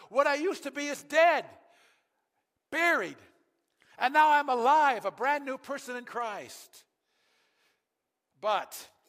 what I used to be is dead, buried, and now I'm alive, a brand new person in Christ. But